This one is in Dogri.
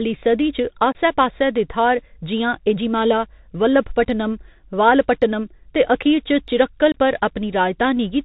आह्‌ली सदी च आस्सै पास्सै दे थाह्‌‌‌र जि'यां एझिमाला, वल्लभपट्टनम वालपट्टनम ते अखीर च चिरक्कल, पर अपनी राजधानी गी